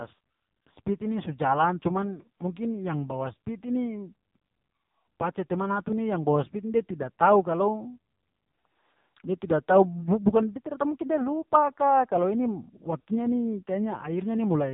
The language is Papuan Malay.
speed ini su jalan cuman mungkin yang bawa speed ini pace teman atu ni yang bawa speed ini de tidak tahu kalo- da tidak tahu bu-bukan tidak da tidak tahu, mungkin da lupa ka kalau ini waktunya ni kayaknya airnya ini mo mulai